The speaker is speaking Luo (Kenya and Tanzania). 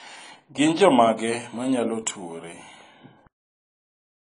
Gin jomage ma nyalo tuwore?